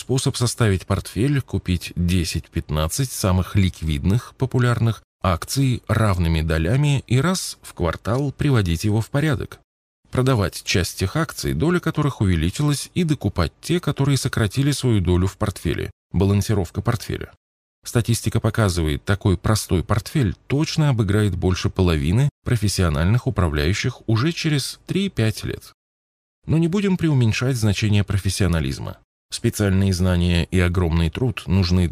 способ составить портфель – купить 10-15 самых ликвидных, популярных акции равными долями и раз в квартал приводить его в порядок. Продавать часть тех акций, доля которых увеличилась, и докупать те, которые сократили свою долю в портфеле. Балансировка портфеля. Статистика показывает, такой простой портфель точно обыграет больше половины профессиональных управляющих уже через 3-5 лет. Но не будем преуменьшать значение профессионализма. Специальные знания и огромный труд нужны